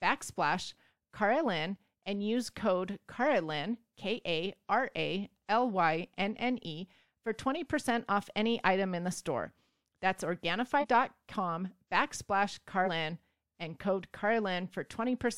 backsplash Karalynne and use code Karalynne K A R A L Y N N E, for 20% off any item in the store. That's Organifi.com backsplash Karalynne and code Karalynne for 20%